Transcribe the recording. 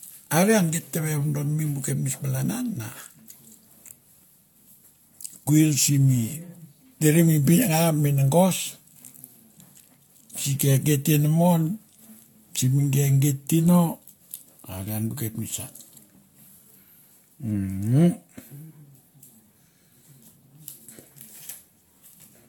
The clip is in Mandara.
are an geit te ve vodonmi bu kapnets palan an na kwil simi deri mi binangau a mi minangos si ke geit inamon, simi ke geit tino are an bu kapnets an umm umm.